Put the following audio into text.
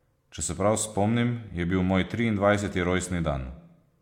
Če se prav spomnim, je bil moj triindvajseti rojstni dan.